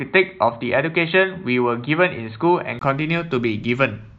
critique of the education we were given in school and continue to be given